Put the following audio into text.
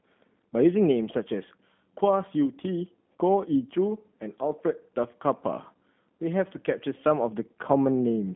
by using names such as Kwa Siew Tee Goh Ee Choo and Alfred Duff Cooper we have to capture some of the common names